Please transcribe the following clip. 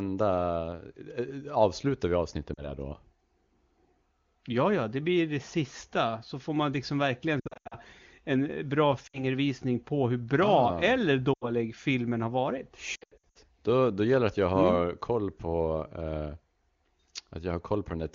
varenda eh, avslutar vi avsnittet det då? Ja, ja, det blir det sista. Så får man liksom verkligen så här en bra fingervisning på hur bra ah. eller dålig filmen har varit. Shit, då, då gäller det att jag har mm. koll på eh, att jag har koll på den där